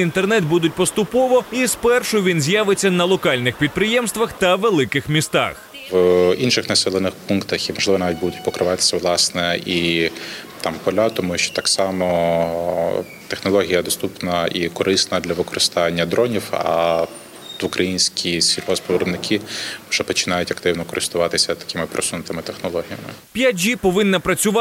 інтернет будуть поступово, і спершу він з'явиться на локальних підприємствах та великих містах. В інших населених пунктах і можливо навіть будуть покриватися власне і там поля, тому що так само технологія доступна і корисна для використання дронів. А Українські сільгоспвиробники вже починають активно користуватися такими просунутими технологіями. 5G повинна працювати